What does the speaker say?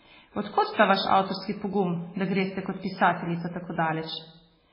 Od kod ta vaš avtorski pogum, da greste kot pisateljica tako daleč?